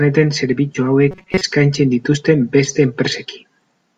Interneten zerbitzu hauek eskaintzen dituzten beste enpresekin.